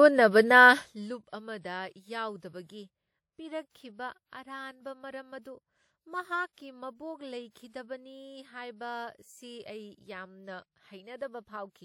ꯌꯨꯝꯂꯣꯟꯅꯕꯅ ꯂꯨꯞ ꯑꯃꯗ ꯌꯥꯎꯗꯕꯒꯤ ꯄꯤꯔꯛꯈꯤꯕ ꯑꯔꯥꯟꯕ ꯃꯔꯝ ꯑꯗꯨ ꯃꯍꯥꯛꯀꯤ ꯃꯕꯣꯛ ꯂꯩꯈꯤꯗꯕꯅꯤ ꯍꯥꯏꯕꯁꯤ ꯑꯩ ꯌꯥꯝꯅ ꯍꯩꯅꯗꯕ ꯐꯥꯎꯈꯤ꯫